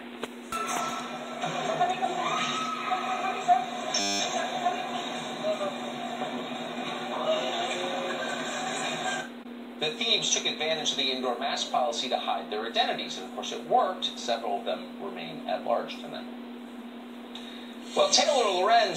The thieves took advantage of the indoor mask policy to hide their identities, and of course it worked. Several of them remain at large tonight. Well, Taylor Lorenz